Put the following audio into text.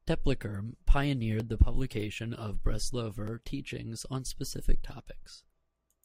Tepliker pioneered the publication of Breslover teachings on specific topics.